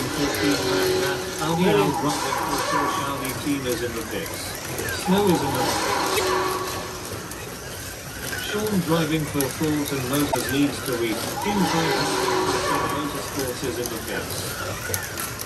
for team Magna. Audi driving for Porsche Audi team is in the mix. Snow is in the mix. Sean driving for Fulton Motors leads to Reed. Tim driving for Motorsports is in the mix.